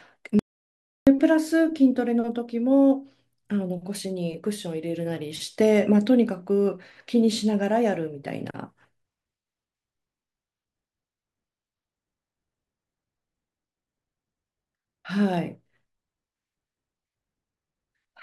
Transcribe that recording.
まれプラス筋トレの時も、あの腰にクッション入れるなりして、まあとにかく気にしながらやるみたいな。はい。